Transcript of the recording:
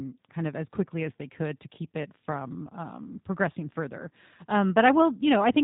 kind of as quickly as they could to keep it from um, progressing further. Um, but I will, you know, I think